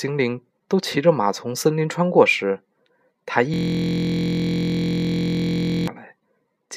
精灵都骑着马从森林穿过时。他一来，